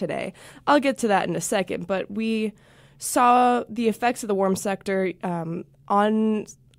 today. I'll get to that in a second, but we saw the effects of the warm sector um, on